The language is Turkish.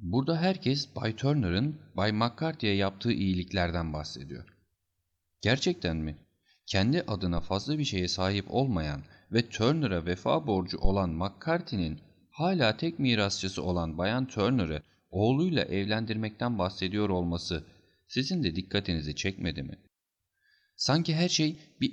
Burada herkes Bay Turner'ın Bay McCarthy'ye yaptığı iyiliklerden bahsediyor. Gerçekten mi? Kendi adına fazla bir şeye sahip olmayan ve Turner'a vefa borcu olan McCarthy'nin hala tek mirasçısı olan Bayan Turner'ı oğluyla evlendirmekten bahsediyor olması sizin de dikkatinizi çekmedi mi? Sanki her şey bir